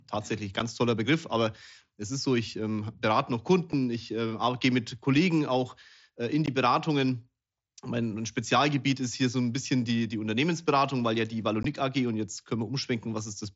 Tatsächlich ganz toller Begriff, aber es ist so, ich ähm, berate noch Kunden, ich äh, gehe mit Kollegen auch äh, in die Beratungen mein Spezialgebiet ist hier so ein bisschen die, die Unternehmensberatung, weil ja die Valonik AG, und jetzt können wir umschwenken, was ist das